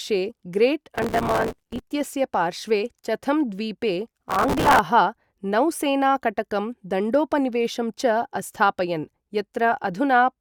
वर्षे ग्रेट् अण्डमान इत्यस्य पार्श्वे चथम् द्वीपे आङ्ग्लाः नौसैनाकटकं दण्डोपनिवेशं च अस्थापयन्, यत्र अधुना